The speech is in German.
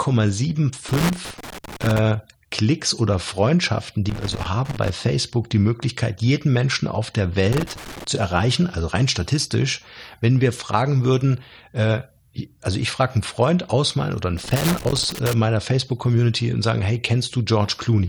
3,75 äh, Klicks oder Freundschaften, die wir so haben bei Facebook, die Möglichkeit, jeden Menschen auf der Welt zu erreichen, also rein statistisch, wenn wir fragen würden, äh, also ich frage einen Freund aus meinem oder einen Fan aus äh, meiner Facebook-Community und sagen, hey, kennst du George Clooney?